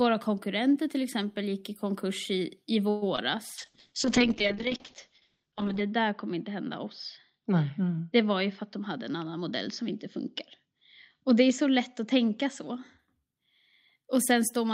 våra konkurrenter till exempel gick i konkurs i, i våras. Så tänkte jag direkt, ja men det där kommer inte hända oss. Nej. Mm. Det var ju för att de hade en annan modell som inte funkar. Och det är så lätt att tänka så. Och sen står man